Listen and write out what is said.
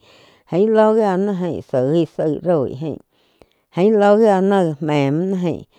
áin lóh gia náh jaín sói sái roi aín lo gia náh gá mé muo ná jain